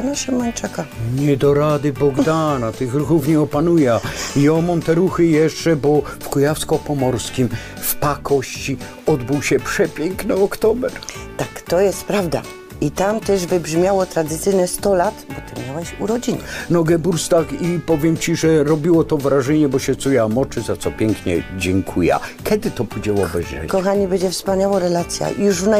Szymańczaka? Nie do rady Bogdana, tych ruchów nie opanuje i o Monteruchy jeszcze, bo w Kujawsko-Pomorskim w Pakości odbył się przepiękny oktober. Tak, to jest prawda. I tam też wybrzmiało tradycyjne 100 lat, bo ty miałeś urodziny. No Geburstag i powiem ci, że robiło to wrażenie, bo się czuję moczy, za co pięknie dziękuję. Kiedy to podzieło wyżej? Kochani, będzie wspaniała relacja. Już w